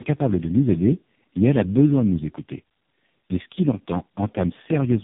capable de nous aider, Yael a besoin de nous écouter. Et ce qu'il entend entame sérieusement